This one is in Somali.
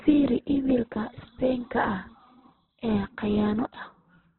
firi iimaylka spamka ah ee khiyano ah